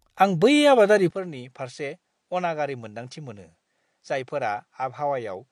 आं बै आबादारिफोरनि फारसे अनागारि मोन्दांथि मोनो, जायफोरा आबहावायाव